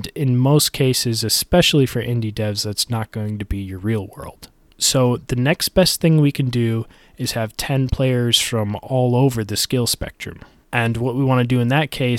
in most cases, especially for indie devs, that's not going to be your real world. So, the next best thing we can do is have 10 players from all over the skill spectrum. And what we want to do in that case